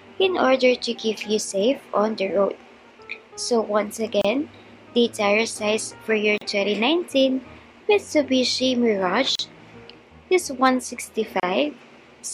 in order to keep you safe on the road. So once again, the tire size for your 2019 Mitsubishi Mirage is 165,